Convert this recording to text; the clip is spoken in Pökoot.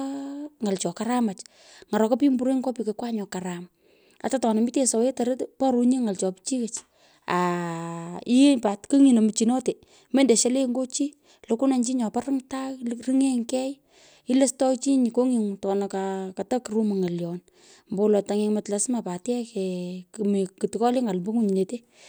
ng’al cho kuramach ny’orokoi pich mburonyi nyu pikokwaa nyo karam ata atona mitenyi soghee tororot. porunyi ny’al cho pichiyech lenyi pat kigh nyino mchinote. mendo shulenyi nyo chi. lukwonenyi chi nyopo rumtagh. runy’enyi kei ilostoichinyi kony’enyu atona koto kurumu ng’olyon ombowolo ptangeny’mot lasma pat kumi tokolee ny’al ombo ngwinyinete